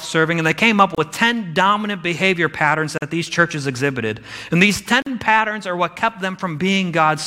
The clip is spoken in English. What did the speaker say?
serving, and they came up with 10 dominant behavior patterns that these churches exhibited. And these 10 patterns are what kept them from being God's